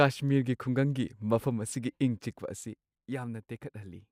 ꯀꯁꯃꯤꯔꯒꯤ ꯈꯨꯡꯒꯪꯒꯤ ꯃꯐꯝ ꯑꯁꯤꯒꯤ ꯏꯪ-ꯆꯤꯛꯄ ꯑꯁꯤ ꯌꯥꯝꯅ ꯇꯦꯛꯈꯠꯍꯜꯂꯤ꯫